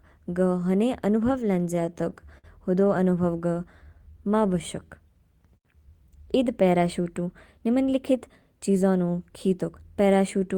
ग होने अनुभव लांज्या तुक, होदो अनुभव ग मां बोशक। ईद पैराशूटू निम्नलिखित चीजों नो खेतोक, पैराशूटू